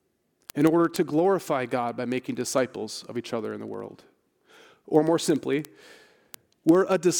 in order to glorify God by making disciples of each other in the world. Or more simply, we're a